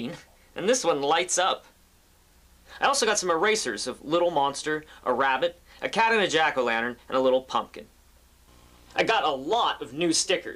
and this one lights up. I also got some erasers of Little Monster, a rabbit, a cat and a jack-o'-lantern, and a little pumpkin. I got a lot of new stickers.